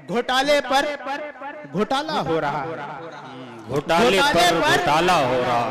घोटाले पर घोटाला हो रहा है घोटाले पर घोटाला हो रहा